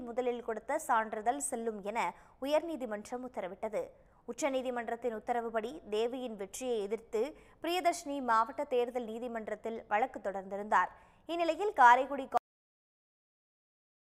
முதலில் கொடுத்த சான்றிதழ் செல்லும் என உயர்நீதிமன்றம் உத்தரவிட்டது உச்சநீதிமன்றத்தின் உத்தரவுபடி தேவியின் வெற்றியை எதிர்த்து பிரியதர்ஷினி மாவட்ட தேர்தல் நீதிமன்றத்தில் வழக்கு தொடர்ந்திருந்தார் இந்நிலையில் காரைக்குடி மனைவி